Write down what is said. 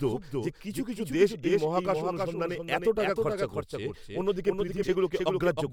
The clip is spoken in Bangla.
ক্ষুব্ধ যে কিছু কিছু দেশ এই মহাকাশ অনুসন্ধানে এত টাকা খরচা করছে, অন্যদিকে পৃথিবীতে সেগুলোকে অগ্রাহ্য